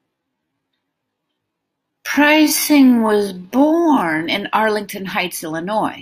Preissing was born in Arlington Heights, Illinois,